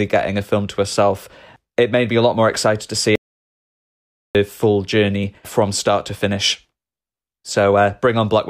getting a film to herself, it made me a lot more excited to see full journey from start to finish. So uh, bring on Black